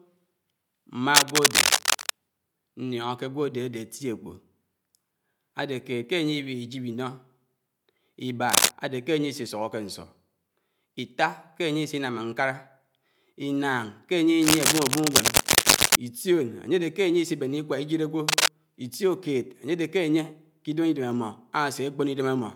mmá ágwòdé, ñníóñó k’ágwó ádé ádé éfíágwó. Ádé kéd k’ányé íwísíb ínó íbá ádé k’ányé ísí súhóké ñsú, ítá k’ángé ísí nwmá ñkárá, ínáñ k’ányé ísí béné íkwá íjíré ágwó, ítíókéd áyédé k’ányé k’ídém ídém ámó ásé kpónó ídém ámó